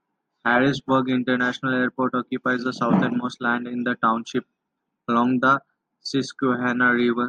Harrisburg International Airport occupies the southernmost land in the township, along the Susquehanna River.